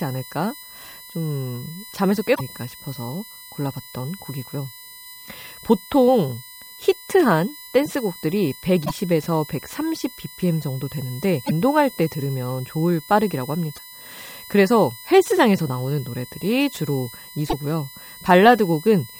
않을까? 좀 잠에서 깨고 아닐까 싶어서 골라봤던 곡이고요. 보통 히트한 댄스곡들이 120에서 130bpm 정도 되는데 운동할 때 들으면 좋을 빠르기라고 합니다. 그래서 헬스장에서 나오는 노래들이 주로 이 속도고요. 발라드 곡은